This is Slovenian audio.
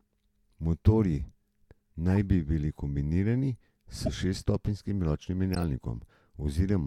Motorji naj bi bili kombinirani s šeststopenjskim ročnim menjalnikom oziroma